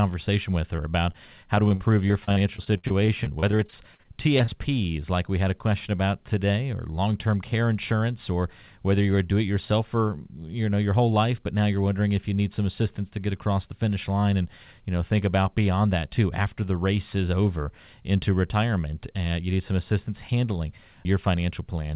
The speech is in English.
conversation with her about how to improve your financial situation, whether it's TSPs, like we had a question about today, or long-term care insurance, or whether you're a do-it-yourself for you know your whole life, but now you're wondering if you need some assistance to get across the finish line, and you know think about beyond that too. After the race is over into retirement, uh, you need some assistance handling your financial plan.